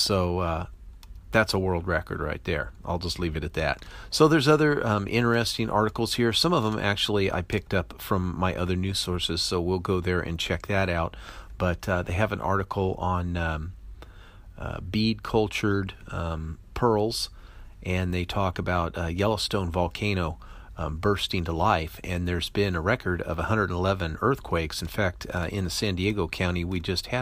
So uh, that's a world record right there. I'll just leave it at that. So there's other um, interesting articles here. Some of them actually I picked up from my other news sources, so we'll go there and check that out. But uh, they have an article on um, uh, bead cultured um, pearls, and they talk about a Yellowstone volcano. Um, bursting to life, and there's been a record of 111 earthquakes. In fact, uh, in San Diego County, we just had